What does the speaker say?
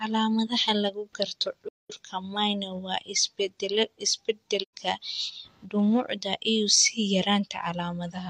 Calaamadaha lagu garto cudurka Mnire waa isbedbeddelka, dhumucda iyo sii yaraanta calaamadaha.